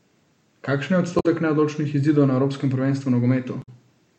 Kakšen je odstotek neodločenih izidov na evropskem prvenstvu v nogometu?